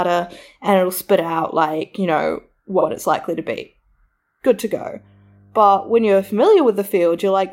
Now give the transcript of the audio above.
data, and it'll spit out like you know what it's likely to be. Good to go." But when you're familiar with the field, you're like,